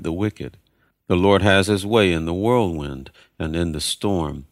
the wicked. The Lord has his way in the whirlwind and in the storm,